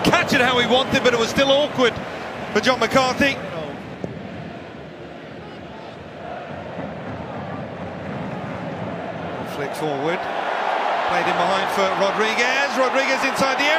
catch it how he wanted, but it was still awkward for John McCarthy. forward. Played in behind for Rodriguez. Rodriguez inside the